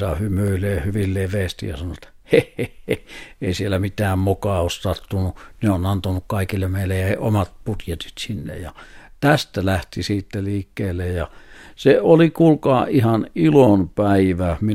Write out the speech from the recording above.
Esa hymyilee hyvin leveästi ja sanoi, että he, he, he, ei siellä mitään mokaa ole sattunut. Ne on antanut kaikille meille omat budjetit sinne ja tästä lähti sitten liikkeelle ja se oli, kuulkaa, ihan ilon päivä.